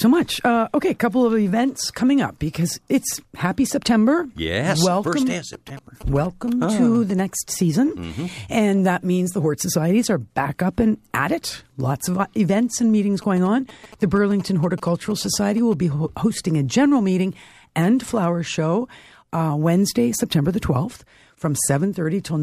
so much. Uh, okay, a couple of events coming up because it's happy September. Yes, welcome, first day of September. Welcome oh. to the next season. Mm-hmm. And that means the Hort Societies are back up and at it. Lots of events and meetings going on. The Burlington Horticultural Society will be ho- hosting a general meeting and flower show uh, Wednesday, September the 12th from 7.30 till